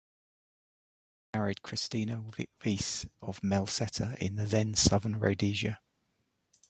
married Christina Wiese of Melsetter in the then Southern Rhodesia.